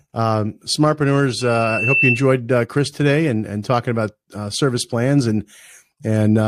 Um, Smartpreneurs, uh, I hope you enjoyed uh, Chris today and, and talking about uh, service plans and and uh,